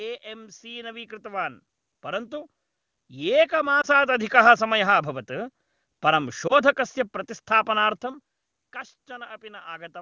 नवीकृतवान्, परन्तु एकमासात् अधिकः समयः अभवत् परं शोधकस्य प्रतिस्थापनार्थं कश्चन अपि न आगतवान्।